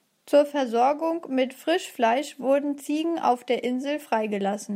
Zur Versorgung mit Frischfleisch wurden Ziegen auf der Insel freigelassen.